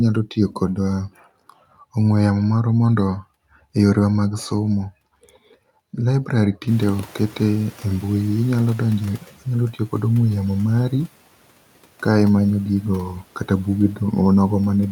wanyalo tiyo kod ongwe yamo marwa e yore mag somo. Library tinde okete mbui, inyalo tiyo gi ongwe yamo mari ka imanyo gigo kata buge nogo midwani